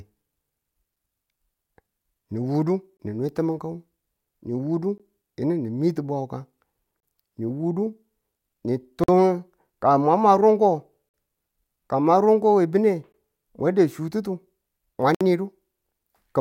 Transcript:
ni wudu ni nwe ti tamang kan ni wudu yinu ni ni ti bwawuka ni wudu ni tuwa ka ma ma rungko nge, ka ng ma rungko we bin ne, ma da chututu mwa nidu ka